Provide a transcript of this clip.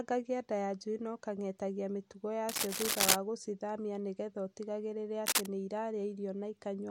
Hutangagia nda ya njui na ũkang'etagia mĩtugo yacio thutha wa gũcithamia nĩgetha ũtigagĩrĩre atĩ nĩ irarĩa irio na ikanyua